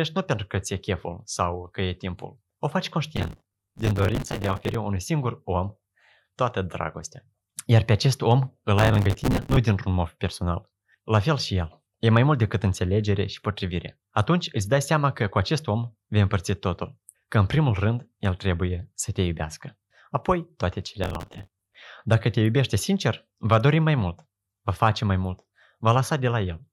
nu pentru că ți-e cheful sau că e timpul. O faci conștient, din dorința de a oferi unui singur om toată dragostea. Iar pe acest om îl ai lângă tine nu dintr-un mod personal. La fel și el. E mai mult decât înțelegere și potrivire. Atunci îți dai seama că cu acest om vei împărți totul că în primul rând el trebuie să te iubească, apoi toate celelalte. Dacă te iubește sincer, va dori mai mult, va face mai mult, va lăsa de la el,